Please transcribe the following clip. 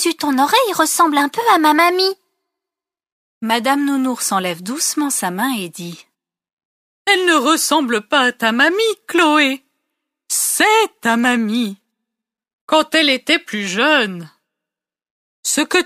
ton oreille ressemble un peu à ma mamie. Madame Nounours enlève doucement sa main et dit Elle ne ressemble pas à ta mamie, Chloé. C'est ta mamie. Quand elle était plus jeune. Ce que